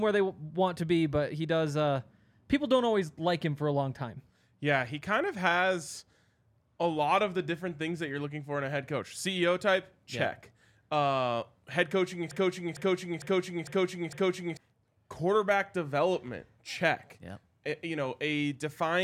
where they w- want to be, but he does. Uh, people don't always like him for a long time. Yeah, he kind of has a lot of the different things that you're looking for in a head coach. CEO type, check. Yeah. Uh, head coaching quarterback development, check. Yeah you know a defined